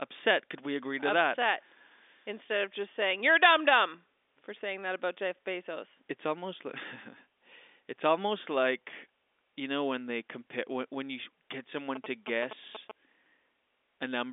Upset. Could we agree to upset, that? Upset. Instead of just saying you're dumb dumb for saying that about Jeff Bezos. It's almost like it's almost like you know when they compare when, when you get someone to guess a